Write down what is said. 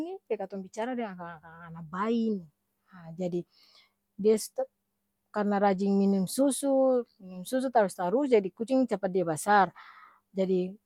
ni, ke katong bicara deng akang akang-ana bayi ni haa, jadi, dia sto karna rajing minum susu minum susu tarus-tarus jadi kucing capat dia basar, jadi